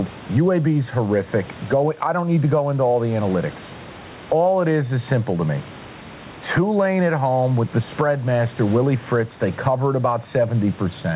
UAB's horrific. Go. I don't need to go into all the analytics. All it is is simple to me. Tulane at home with the spread master Willie Fritz. They covered about 70%.